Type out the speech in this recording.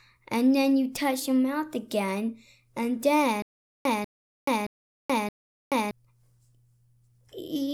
and then you touch your mouth again, and then